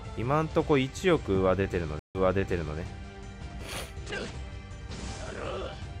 今んとこ1億は出てるのね